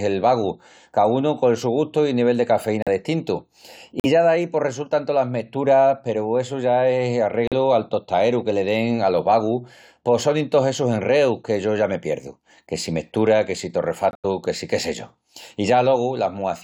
el bagu, caúnu col su gustu i nivel de cafeína destintu. I ya daí pos resultan tolas mesturas peru essu ya es arreglu al tostaeru que le den alos bagus pos sonin tós essus enreus que yo ya me pierdu, que si mestura, que si torrefatu, que si qué sé yo. I ya alogu las muacionis